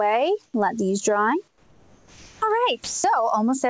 away, let these dry. All right, almost